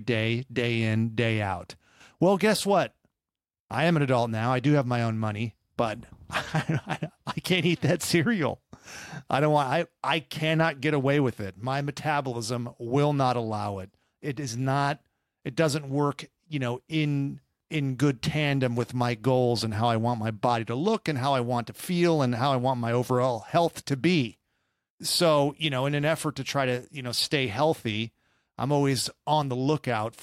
day, day in, day out. Well, guess what? I am an adult now. I do have my own money but I, I, can't eat that cereal. I don't want. I I cannot get away with it. My metabolism will not allow it. It is not. It doesn't work. You know, in in good tandem with my goals and how I want my body to look and how I want to feel and how I want my overall health to be. So, you know, in an effort to try to, you know, stay healthy, I'm always on the lookout